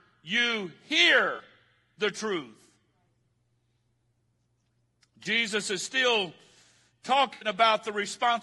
you hear the truth. Jesus is still talking about the